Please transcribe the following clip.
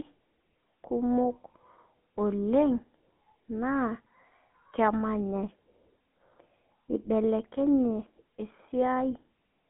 kumok oleng' naa kemanyai, eibelekenye esiai